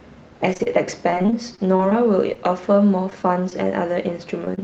as it expands Nora will it offer more funds and other instruments